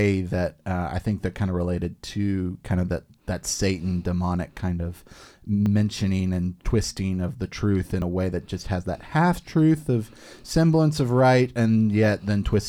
that uh, I think that kind of related to kind of that that Satan demonic kind of mentioning and twisting of the truth in a way that just has that half truth of semblance of right and yet then twists